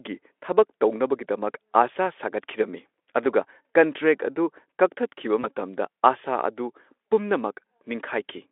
ꯑꯩꯒꯤ ꯊꯕꯛ ꯇꯧꯅꯕꯒꯤꯗꯃꯛ ꯑꯁꯥ ꯁꯥꯒꯠꯈꯤꯔꯝꯃꯤ ꯑꯗꯨꯒ ꯀꯟꯇ꯭ꯔꯦꯛ ꯑꯗꯨ ꯀꯛꯊꯠꯈꯤꯕ ꯃꯇꯝꯗ ꯑꯁꯥ ꯑꯗꯨ ꯄꯨꯝꯅꯃꯛ ꯅꯤꯡꯈꯥꯏꯈꯤ ꯫